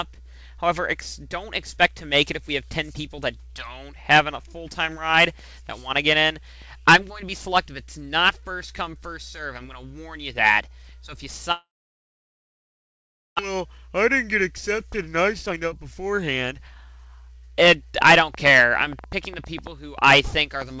However, ex don't expect to make it if we have 10 people that don't have a full-time ride that want to get in. I'm going to be selective. It's not first come, first serve. I'm going to warn you that. So if you sign well, I didn't get accepted and I signed up beforehand, it, I don't care. I'm picking the people who I think are the most